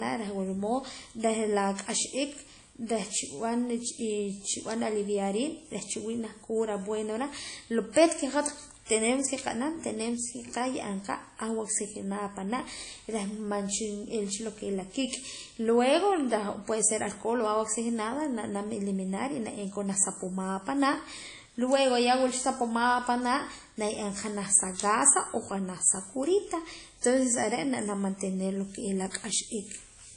reh wula mood je' la q'ax iik reh chi b'an aliviar riib' reh chi wii' junaj cura buena reh lo peet que hat tenmos que qanaam re' qa ye'eem qa agua oxigenada panaa reh ma cha ilcha lo que es la kiik' luego puede ser alcohol o agua oxigenada na naam eliminar y luego na ye'eem koon janaj sa pomada panaa luego ya wula cha sa pomada panaa naye'eem janaj sa gasa o janaj sa curita entonces are' rinaam mantener lo que es la k'ax iilk.